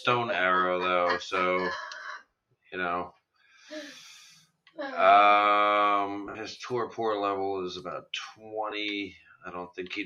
stone arrow, though, so, you know. Um, his torpor level is about 20. I don't think he'd